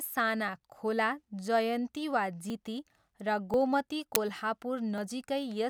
साना खोला, जयन्ती वा जिती र गोमती कोल्हापुर नजिकै यस